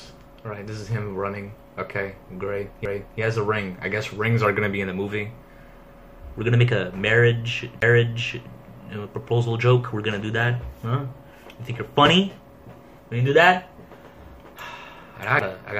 Alright, this is him running. Okay, great. He has a ring. I guess rings are gonna be in the movie. We're gonna make a marriage proposal joke. We're gonna do that. Huh? You think you're funny? We can do that. I gotta, I